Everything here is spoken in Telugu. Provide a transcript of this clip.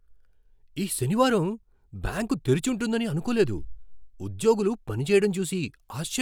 ఈ శనివారం బ్యాంకు తెరిచుంటుందని అనుకోలేదు, ఉద్యోగులు పనిచేయడం చూసి